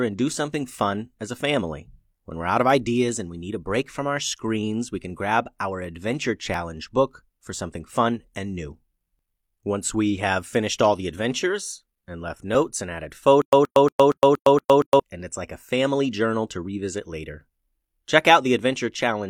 and do something fun as a family. When we're out of ideas and we need a break from our screens, we can grab our Adventure Challenge book for something fun and new. Once we have finished all the adventures, and left notes and added photos. and it's like a family journal to revisit later. Check out theadventurechallenge.com